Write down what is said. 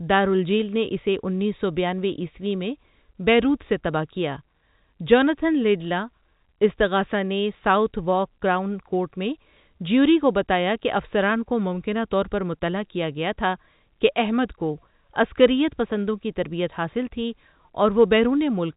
دار الجیل نے اسے انیس سو بیانوے عیسوی میں بیروت سے طبع کیا جوناتھن لیڈلا، استغاثہ، نے ساؤتھ وارک کراؤن کورٹ میں جیوری کو بتایا کہ افسران کو ممکنہ طور پر مطلع کیا گیا تھا کہ احمد کو عسکریت پسندوں کی تربیت حاصل تھی اور وہ بیرون ملک